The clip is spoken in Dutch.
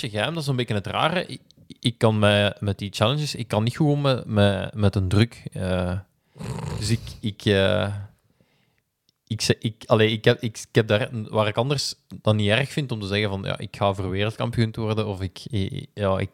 geheim, dat is een beetje het rare. Ik, ik kan met, met die challenges, ik kan niet gewoon met, met, met een druk. Eh. dus ik... ik eh, ik, ik, allee, ik, heb, ik, ik, heb daar, waar ik anders dan niet erg vind om te zeggen van ja, ik ga voor wereldkampioen te worden of ik, ja, ik